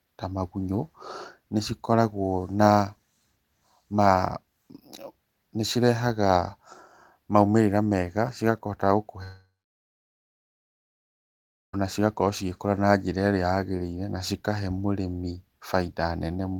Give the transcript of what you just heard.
ta magunyũ nĩ cikoragwo na nĩ cirehaga maumĩrĩra mega cigakũhota gũkũhe na cigakorwo cigĩkũra na njĩra ĩrĩa yagĩrĩire na cikahe mũrĩmi bainda nene